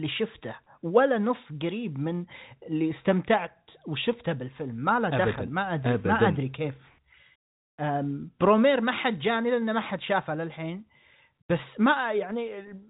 شفته ولا نص قريب من اللي استمتعت وشفته بالفيلم ما له دخل ما ادري ما ادري كيف برومير ما حد جاني لانه ما حد شافه للحين بس ما يعني